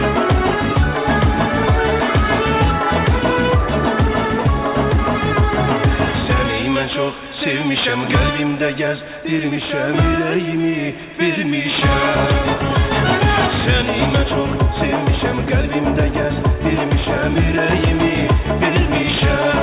Sevmişem kalbimde gezdirmişem yüreğimi vermişem